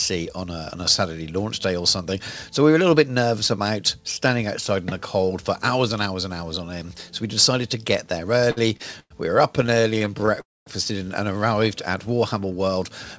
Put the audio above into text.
see on a, on a Saturday launch day or something. So we were a little bit nervous about standing outside in the cold for hours and hours and hours on end. So we decided to get there early. We were up and early and breakfasted and, and arrived at Warhammer World